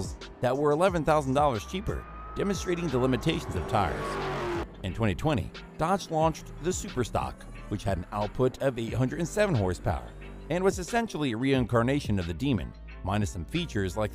that were $11,000 cheaper, demonstrating the limitations of tires. In 2020, Dodge launched the Superstock, which had an output of 807 horsepower and was essentially a reincarnation of the Demon, minus some features like the